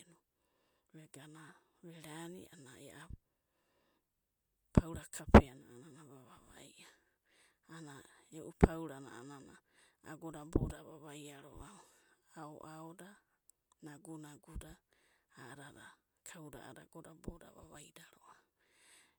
vegana verani, ai a'anana paura kapeana vava'vaia ana e'u paurana a'anana agoda boudadai avaiaroava, ao'aoda, nagu'naguda a'adada kauda'adada, agoda boudadai avavaiaroava,